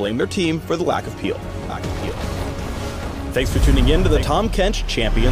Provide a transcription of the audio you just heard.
blame their team for the lack of peel. Thanks for tuning in to the Tahm Kench Champion